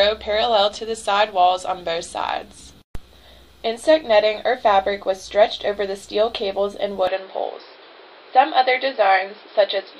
furrow parallel to the side walls on both sides. Insect netting or fabric was stretched over the steel cables and wooden poles. Some other designs, such as